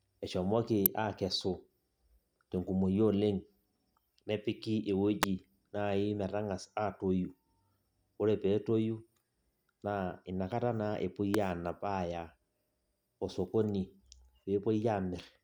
eshomoki aakesu, tenkumoyu oleng', nepiki ewoji naai metangas aatoii, wore pee etoii, naa inakata naa epoi aanap aaya osokoni pee epoi aamirr,